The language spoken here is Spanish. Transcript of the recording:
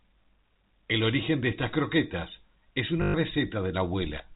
El origen de estas croquetas es una receta de la abuela.